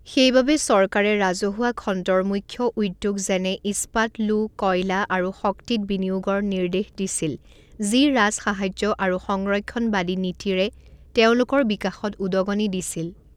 সেইবাবে চৰকাৰে ৰাজহুৱা খণ্ডৰ মুখ্য উদ্যোগ যেনে ইস্পাত লো কয়লা আৰু শক্তিত বিনিয়োগৰ নিৰ্দেশ দিছিল যি ৰাজসাহায্য আৰু সংৰক্ষণবাদী নীতিৰে তেওঁলোকৰ বিকাশত উদগনি দিছিল।